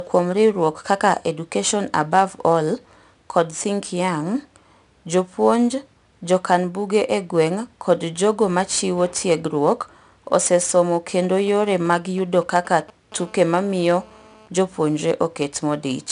kuom riwruok kakaEducation Above All, kod Think Young ,,jopuonj, jokan buge egweng' kod jogo machiwo tiegruok osee somo kendo yore mag yudo kaka tukemamiyo jopuonjre oket modich.